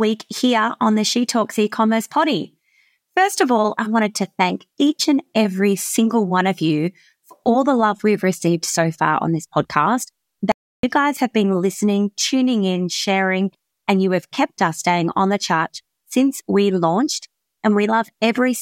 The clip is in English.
week here on the She Talks e-commerce potty. First of all, I wanted to thank each and every single one of you for all the love we've received so far on this podcast, that guys have been listening, tuning in, sharing, and you have kept us staying on the chart since we launched. And we love every